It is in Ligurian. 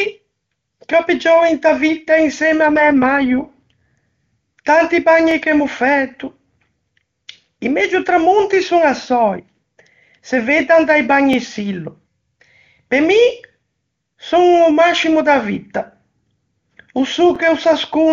che ò piggiou inta vitta insemme à mæ maio, tanti bagni che emmo fæto. I megio tramonti son à Söi, se veddan da-i bagni Sillo, pe mi son o mascimo da vitta. O sô che o s'asconde